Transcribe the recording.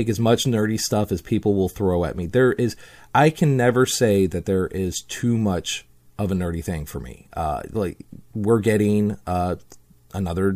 as much nerdy stuff as people will throw at me. There is, I can never say that there is too much of a nerdy thing for me. Uh, like we're getting uh, another